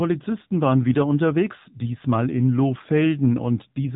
Polizisten waren wieder unterwegs, diesmal in Lohfelden. Und dieser